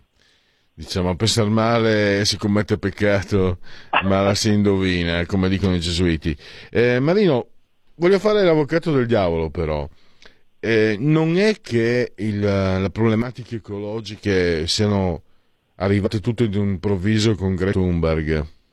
Diciamo, a pensare male si commette peccato, ma la si indovina, come dicono i gesuiti. Eh, Marino, voglio fare l'avvocato del diavolo però. Eh, non è che il, le problematiche ecologiche siano arrivate tutte di improvviso con Greta Thunberg